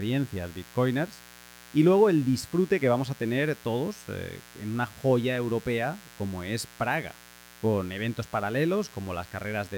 experiencias bitcoiners, y luego el disfrute que vamos a tener todos eh, en una joya europea como es Praga, con eventos paralelos como las carreras de